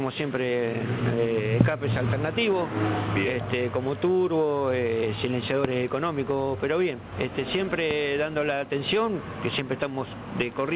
siempre eh, escapes alternativos, este, como turbo, eh, silenciadores económicos, pero bien, este, siempre dando la atención, que siempre estamos de corrido